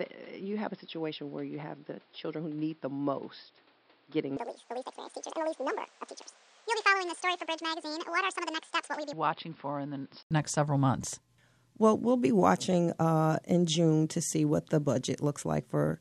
th- you have a situation where you have the children who need the most getting the least the least experienced teachers and the least number of teachers You'll be following this story for Bridge Magazine. What are some of the next steps? What will you be watching for in the next several months? Well, we'll be watching uh, in June to see what the budget looks like for